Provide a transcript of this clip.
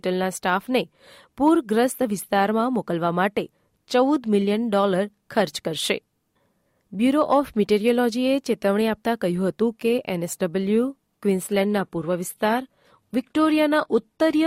હોસ્પિટલના સ્ટાફને પૂરગ્રસ્ત વિસ્તારમાં મોકલવા માટે ચૌદ મિલિયન ડોલર ખર્ચ કરશે બ્યુરો ઓફ મિટેરિયોલોજીએ ચેતવણી આપતા કહ્યું હતું કે એનએસડબલ્યુ ક્વિન્સલેન્ડના પૂર્વ વિસ્તાર વિક્ટોરિયાના ઉત્તરીય